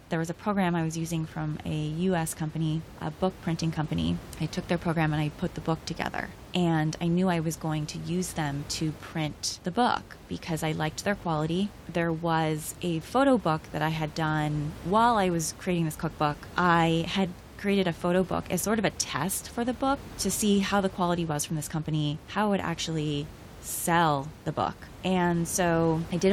There was a program I was using from a US company, a book printing company. I took their program and I put the book together. And I knew I was going to use them to print the book because I liked their quality. There was a photo book that I had done while I was creating this cookbook. I had created a photo book as sort of a test for the book to see how the quality was from this company, how it actually sell the book. And so I did